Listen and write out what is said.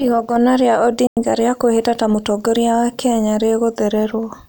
Igongona rĩa Odinga rĩa kwĩhĩta ta Mũtongoria wa Kenya rĩgũthererũo